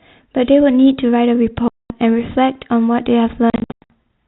but they would need to write a report and reflect on what they have learnt